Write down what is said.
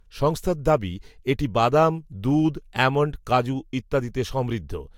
সংস্থার দাবি, এটি বাদাম, দুধ, অ্যামণ্ড, কাজু, ইত্যাদিতে সমৃদ্ধ